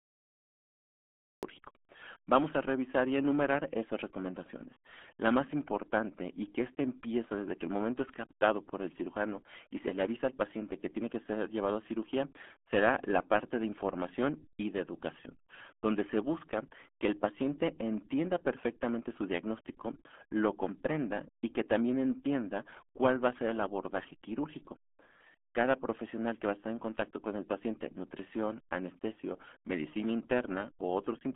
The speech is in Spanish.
pertinentes quirúrgico. Vamos a revisar y enumerar esas recomendaciones. La más importante y que esta empieza desde que el momento es captado por el cirujano y se le avisa al paciente que tiene que ser llevado a cirugía será la parte de información y de educación, donde se busca que el paciente entienda perfectamente su diagnóstico, lo comprenda y que también entienda cuál va a ser el abordaje quirúrgico. Cada profesional que va a estar en contacto con el paciente, nutrición, anestesio, medicina interna o otros